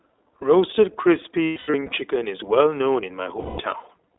Roasted Crispy Spring Chicken is well known in my hometown